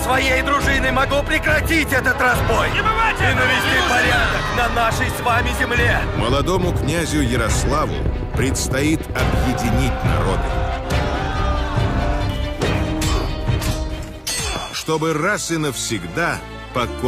своей дружиной могу прекратить этот разбой Не бывайте, и навести не порядок на нашей с вами земле. Молодому князю Ярославу предстоит объединить народы. чтобы раз и навсегда